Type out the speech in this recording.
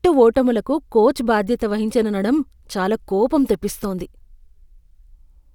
ఓటములకు coach బాధ్యత వహించననడం చాలా కోపం తెప్పిస్తోంది.